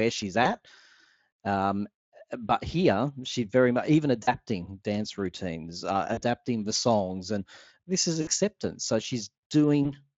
she's at. Um, but here, she very much even adapting dance routines, uh, adapting the songs, and this is acceptance. So she's doing